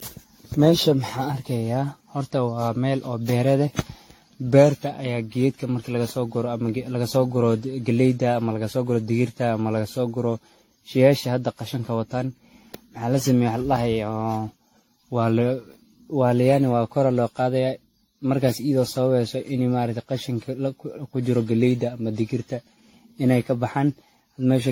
Meshaan maxaa arkeyaa horto wa meel oo beereda. Beerta ayaa geedka marka laga soo guro ama laga soo guro geliida ama laga soo guro digirta ama laga soo guro shiisha hadda qashanka wataan. Maxaa la sameeyo hadla hayo. Waa loo waaliyaani waa kora loo qaaday markaas ido sababay inay maarayta qashinka ku jiro geliida ama digirta inay ka baxaan. Had meesha